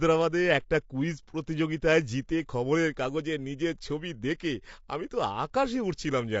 হায়দ্রাবাদে একটা ক্যুইজ প্রতিযোগিতায় জিতে খবরের কাগজে নিজের ছবি দেখে আমি তো আকাশে উড়ছিলাম যেন!